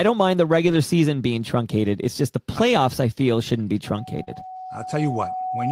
don't mind the regular season being truncated. It's just the playoffs I feel shouldn't be truncated. I'll tell you what, when you're in the